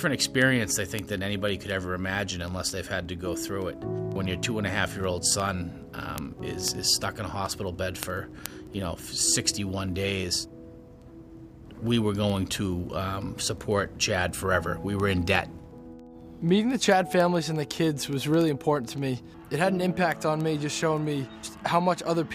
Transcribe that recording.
experience, I think, than anybody could ever imagine unless they've had to go through it. When your two and a half year old son um, is, is stuck in a hospital bed for, you know, 61 days, we were going to um, support CHaD forever. We were in debt. Meeting the CHaD families and the kids was really important to me. It had an impact on me, just showing me just how much other